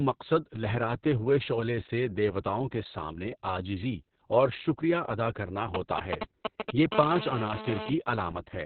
مقصد لہراتے ہوئے شعلہ سے دیوتاوں کے سامنے عاجزی اور شکریہ ادا کرنا ہوتا ہے، یہ پانچ عناصر کی علامت ہے.